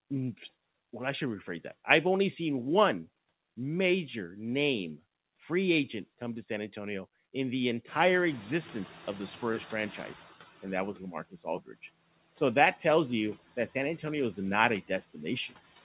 Mm, well, I should rephrase that. I've only seen one major name free agent come to San Antonio in the entire existence of the Spurs franchise, and that was Lamarcus Aldridge. So that tells you that San Antonio is not a destination.